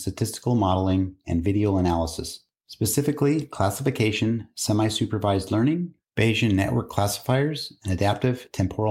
statistical modeling and video analysis, specifically classification, semi supervised learning, Bayesian network classifiers, and adaptive temporal